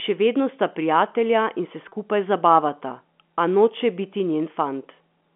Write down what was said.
Še vedno sta prijatelja in se skupaj zabavata, a noče biti njen fant.